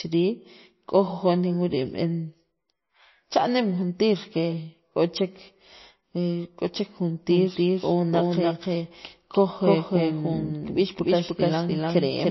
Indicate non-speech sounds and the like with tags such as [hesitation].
chirrij k'o jun inwiliim reen chaneem jun tiir k'o chek [hesitation] k'o chek jun tiir k'o wunaq que kikoj jun kib'iix pi kaxtilan crema